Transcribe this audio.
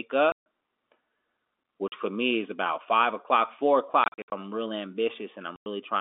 up, which for me is about five o'clock, four o'clock. If I'm really ambitious and I'm really trying